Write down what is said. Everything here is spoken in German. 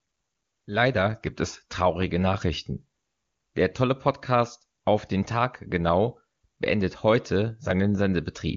Leider gibt es traurige Nachrichten. Der tolle Podcast Auf den Tag genau beendet heute seinen Sendebetrieb.